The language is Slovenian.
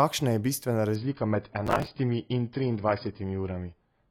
Kakšna je bistvena razlika med enajstimi in triindvajsetimi urami?